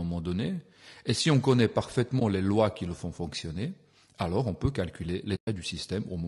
moment donné, et si on connaît parfaitement les lois qui le font fonctionner, alors on peut calculer l'état du système au